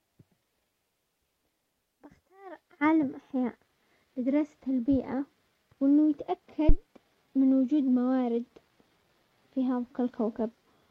بختارعالم احياء لدراسة البيئة وانه يتأكد من وجود موارد في هاك الكوكب،